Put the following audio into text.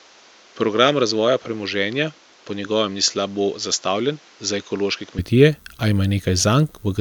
Program razvoja premoženja po njegovem ni slabo zastavljen za ekološke kmetije, a ima nekaj zank, v